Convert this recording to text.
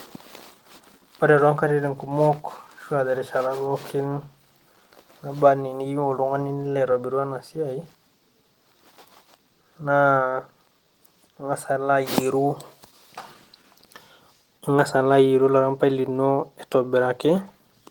Ore tonkatitin kumok ashua terishat pookin naba anaa eniyieu oltung'ani nilo aitobiru ena siai naa ing'as alo ayieru ing'as alo ayieru olarampai lino aitobiraki